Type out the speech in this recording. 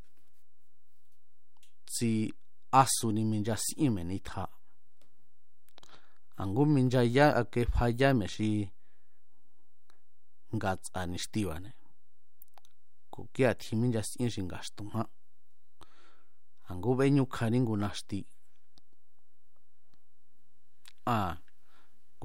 tsiásuni minchasíén mi̱e̱ nitja a̱ngú minchaya faya mi̱e̱ xi nga̱tsa̱ ni̱xtiba̱ne̱ ku̱ kía̱tjin mínchasíen xi nga̱xtu̱nján a̱ngú beñúkjaní ngu naxti aa̱n ku̱